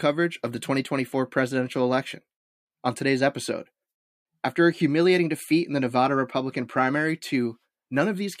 coverage of the 2024 presidential election. On today's episode, after a humiliating defeat in the Nevada Republican primary to none of these